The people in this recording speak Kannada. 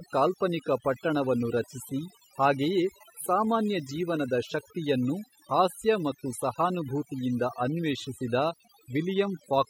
ಕಾಲ್ಪನಿಕ ಪಟ್ಟಣವನ್ನು ರಚಿಸಿ ಹಾಗೆಯೇ ಸಾಮಾನ್ಯ ಜೀವನದ ಶಕ್ತಿಯನ್ನು ಹಾಸ್ಯ ಮತ್ತು ಸಹಾನುಭೂತಿಯಿಂದ ಅನ್ವೇಷಿಸಿದ ವಿಲಿಯಂ